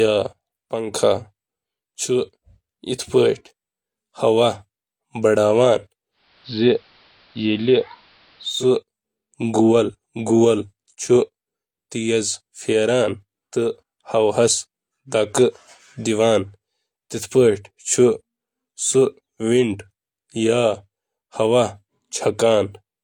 پرستار چھُ گردش کرن وٲلۍ بلیڈ سۭتۍ ہوا پٲدٕ کران یِم أنٛدۍ پٔکھۍ کٮ۪و علاقو پٮ۪ٹھ ہوہَس منٛز کڑان چھِ تہٕ اتھ چھِ أکِس مخصوٗص طرفہٕ زبردستی کران۔